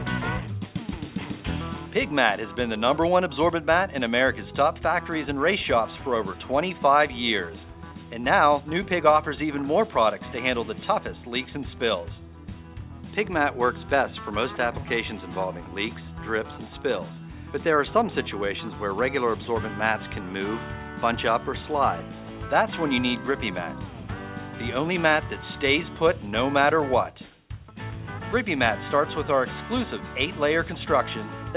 PigMat has been the number one absorbent mat in America's top factories and race shops for over 25 years. And now, New Pig offers even more products to handle the toughest leaks and spills. PigMat works best for most applications involving leaks, drips, and spills, but there are some situations where regular absorbent mats can move, bunch up, or slide. That's when you need Grippy Mat, the only mat that stays put no matter what. Grippy Mat starts with our exclusive 8-layer construction